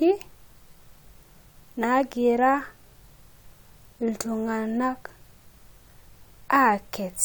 nagira ltunganak akes